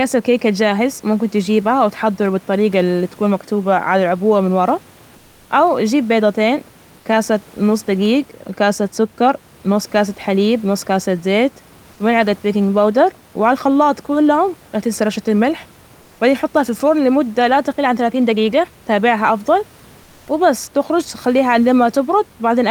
الكيكة الجاهز ممكن تجيبها أو تحضر بالطريجة اللي تكون مكتوبة على العبوة من ورا، أو جيب بيضتين، كاسة نص دجيج، كاسة سكر، نص كاسة حليب، نص كاسة زيت، ملعجة بيكنج باودر وعالخلاط كلهم لا تنسى رشة الملح وبعدين حطها في الفرن لمدة لا تجل عن ثلاثين دجيجة. تابعها أفضل. وبس تخرج تخليها لما تبرد. بعدين